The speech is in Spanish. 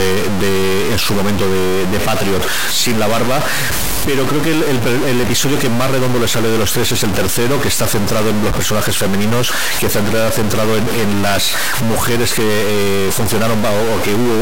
de, en su momento de Patriot sin la barba, pero creo que el, el, episodio que más redondo le sale de los tres es el tercero, que está centrado en los personajes femeninos, que está centrado en, las mujeres que eh, funcionaron o, que hubo